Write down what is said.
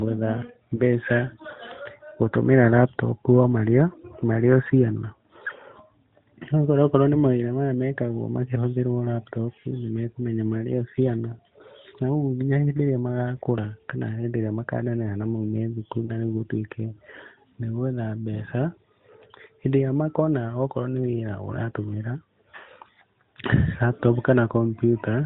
gwetha mbeca gutũmĩra laptop o marĩ o ciana. Okorwo nĩ mawĩra maya mekagwo makĩhũthĩrwo laptop, nĩ mekũmenya marĩ o ciana na ũguo nginya hĩndĩ ĩrĩa maga kũra kana hĩndĩ ĩrĩa makaneneha na maume thukuru na rĩu gũtwĩke nĩ gwetha mbeca, hĩndĩ ĩrĩa makona onakorwo nĩ wĩra ũratũmĩra laptop kana kompiuta,